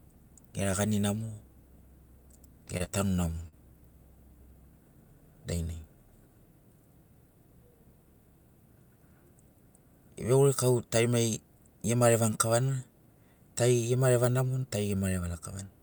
Gera gani namo gera tanu namo dainai vegori kau tarimari ge magurini kavana tari ge mareva namoni tari ge mareva lakavani